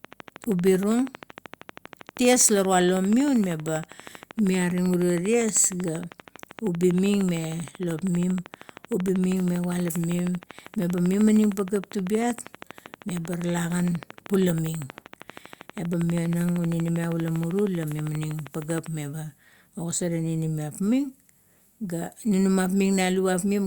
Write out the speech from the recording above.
Ubi rung, ties la rualo miung meba miaring irio ties ga ubi ming me lop mim, ubi ming me kulap mim, meba mimanim pagap tubiat meba tala gan pulaming. Eba mionang un ninimiap ula muru la mimaning pageap meba ogosar ang ninimiap ming, ga nunamap ming na luvap mim